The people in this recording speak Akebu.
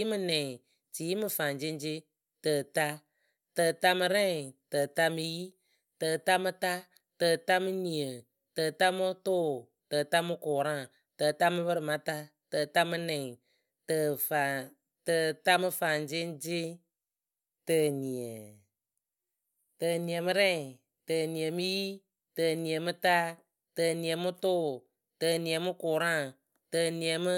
tǝta mɨ ta, tǝta mɨ niǝ, tǝta mɨ tʊʊ, tǝta mɨ kʊraŋ, tǝta mɨ pǝrɩmata, tǝta mɨ nɛŋ. tǝfaŋ tǝta mɨ faŋceŋceŋ, tiniǝ, tiniǝ mɨ rɛŋ tiniǝ mɨ yi, tiniǝ mɨ ta, tiniǝ mɨ tʊʊ, tiniǝ mɨ kʊraŋ, tiniǝ mɨ